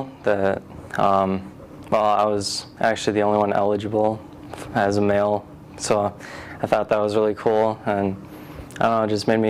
that, um, well, I was actually the only one eligible as a male, so I thought that was really cool, and I don't know, it just made